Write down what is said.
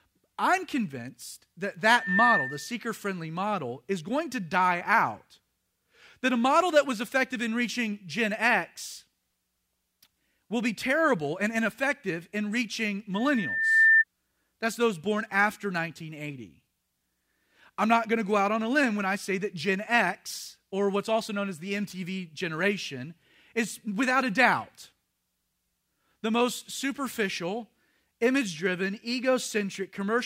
I'm convinced that that model, the seeker friendly model, is going to die out. That a model that was effective in reaching Gen X will be terrible and ineffective in reaching millennials. That's those born after 1980. I'm not going to go out on a limb when I say that Gen X, or what's also known as the MTV generation, is without a doubt the most superficial, image driven, egocentric,